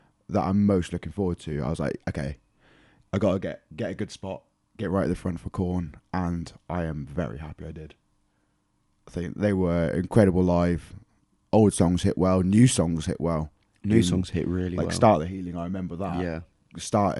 that I'm most looking forward to. I was like, okay, I gotta get get a good spot, get right at the front for Korn, and I am very happy I did. I think they were incredible live. Old songs hit well, new songs hit well. New and, songs hit really like well. Start the Healing, I remember that. Yeah. Starting